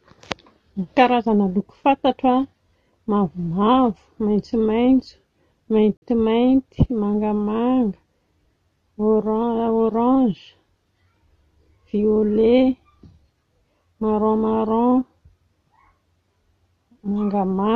Ny karazana loko fantatro a: mavomavo, maintsomaintso, maintimainty, mangamanga, oran- orange, violet, marronmarron, mangamanga,